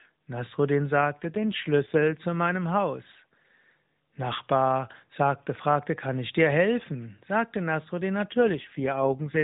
Nasruddin sagte, den Schlüssel zu meinem Haus. Nachbar sagte, fragte, kann ich dir helfen? sagte Nasruddin, natürlich, vier Augen sehen